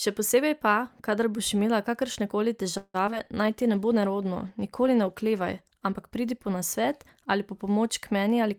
Še posebej pa, kadar boš imela kakršnekoli težave, naj ti ne bo nerodno, nikoli ne oklevaj, ampak pridi po nasvet ali po pomoč k meni ali